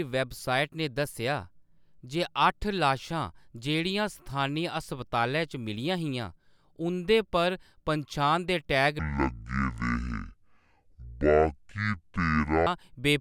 website ने दस्सेआ जे अट्ठ लाशां जेह्‌‌ड़ियां स्थानी हस्पतालै च मिलियां हियां, उं'दे पर पन्छान दे टैग लग्गे दे हे; बाकी तेरां